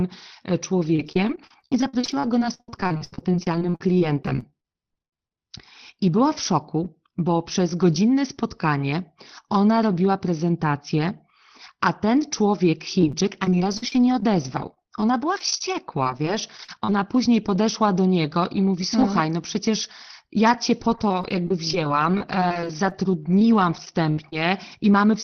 e, człowiekiem i zaprosiła go na spotkanie z potencjalnym klientem. I była w szoku, bo przez godzinne spotkanie ona robiła prezentację, a ten człowiek, Chińczyk, ani razu się nie odezwał. Ona była wściekła, wiesz? Ona później podeszła do niego i mówi: hmm. Słuchaj, no przecież ja cię po to jakby wzięłam, e, zatrudniłam wstępnie i mamy